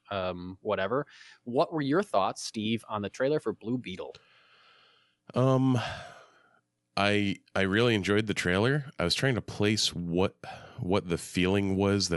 um, whatever. What were your thoughts, Steve, on the trailer for Blue Beetle? Um, I I really enjoyed the trailer. I was trying to place what what the feeling was that